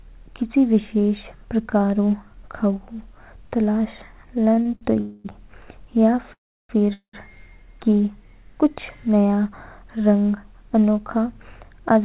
किसी विशेष प्रकारऊ खाऊ तलाशऊ लानतोई या फिर कि कुछ नया रंग अनोखा